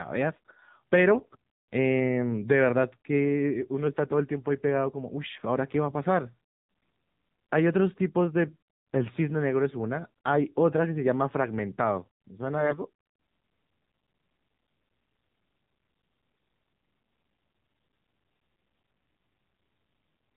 la veas, pero em, de verdad que uno está todo el tiempo ahí pegado como, uy, ¿ahora qué va a pasar? Hay otros tipos de... El cisne negro es una. Hay otra que se llama fragmentado. ¿Me ¿Suena de algo?